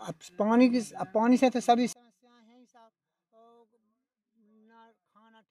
अब पानी की पानी से तो सभी समस्याएं हैं ही साहब ना खाना